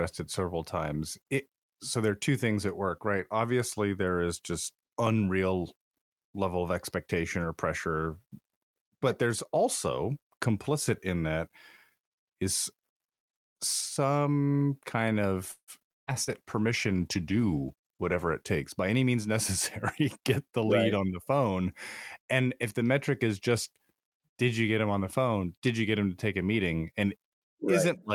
addressed it several times. It so there are two things at work, right? Obviously, there is just unreal level of expectation or pressure, but there's also complicit in that is some kind of tacit permission to do whatever it takes by any means necessary get the lead right. on the phone and if the metric is just did you get him on the phone did you get him to take a meeting and right. isn't